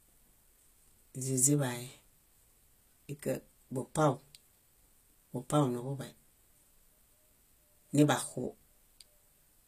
źíźiḃae, íka- bupaw, bupaw niḃuḃay, nibaxu,